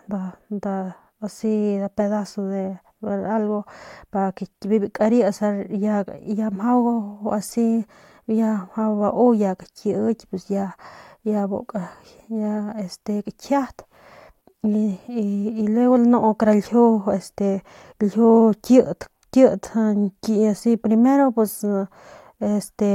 nda asi nda pagas de algo para karis ya mjau asi ya mjua bau ya kakiy ya buka ya este kakjiat y luego lnu kara ljiu este ljiu kit kit asi primero pus este